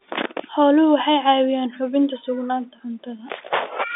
Xooluhu waxay caawiyaan hubinta sugnaanta cuntada.